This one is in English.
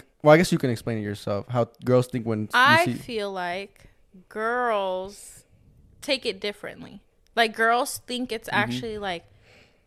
well, I guess you can explain it yourself. How girls think when I see- feel like girls take it differently. Like girls think it's mm-hmm. actually like,